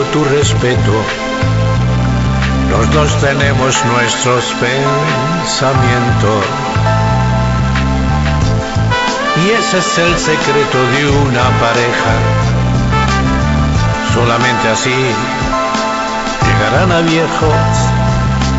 tu respeto. Los dos tenemos nuestros pensamientos. Y ese es el secreto de una pareja. Solamente así llegarán a viejos.